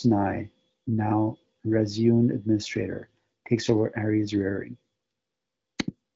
Nye, now Reseune Administrator, takes over Ari's rearing.